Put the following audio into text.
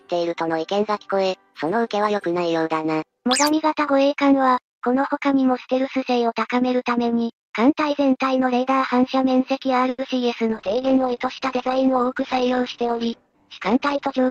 ているとの意見が聞こえ、その受けは良くないようだな。最上型護衛艦は、この他にもステルス性を高めるために、艦隊全体のレーダー反射面積 RCS の低減を意図したデザインを多く採用しており、主艦隊と上